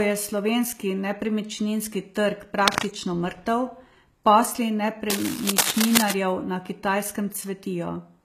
je slovenski nepremičninski trg praktično mrtev, posli nepremičninarjev na Kitajskem cvetijo.